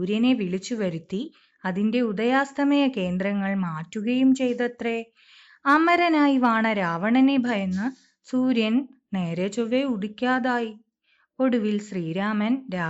സൂര്യനെ വിളിച്ചു വരുത്തി അതിന്റെ ഉദയാസ്തമയ കേന്ദ്രങ്ങൾ മാറ്റുകയും ചെയ്തത്രേ അമരനായി വാണ രാവണനെ ഭയന്ന് സൂര്യൻ നേരെ ചൊവ്വേ ഉദിക്കാതായി ഒടുവിൽ ശ്രീരാമൻ